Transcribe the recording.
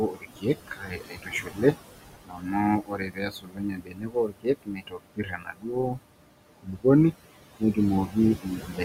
ilkeek eitushuli amu ore peesulunye mbenek olkeek, neitopirr enaduo kulupuoni netumoki